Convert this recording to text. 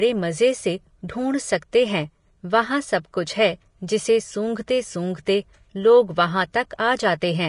बड़े मज़े से ढ़ूंढ़ सकते हैं, वहां सब कुछ है, जिसे सूंघते सूंघते, लोग वहां तक आ जाते हैं